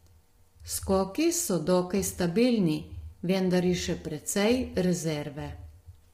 Skoki so dokaj stabilni, vendar je še precej rezerve.